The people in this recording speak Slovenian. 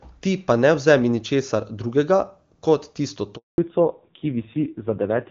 Ti pa ne vzemi ničesar drugega, kot tisto torbico, ki visi za devetimi